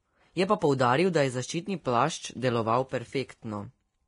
Je pa poudaril, da je zaščitni plašč deloval perfektno.